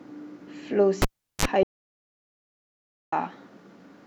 Floxia Hygin Bonjela